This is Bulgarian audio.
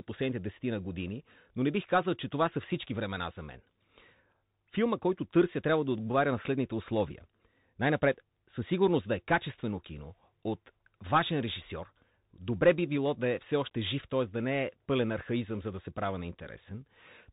последните десетина години, но не бих казал, че това са всички времена за мен. Филма, който търся, трябва да отговаря на следните условия. Най-напред, със сигурност да е качествено кино от важен режисьор. Добре би било да е все още жив, т.е. да не е пълен архаизъм, за да се права интересен,